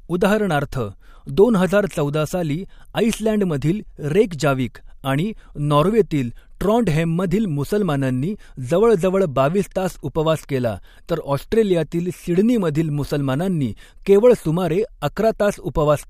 उदाहरणार्थ, दोन हजार चौदा साली आइसलँडमधील रेकजाविक आणि नाॅर्वेतील ट्राॅन्डहेममधील मुसलमानांनी जवळजवळ बावीस तास उपवास केला, तर ऑस्ट्रेलियातील सिडनीमधील मुसलमानांनी केवळ सुमारे अकरा तास उपवास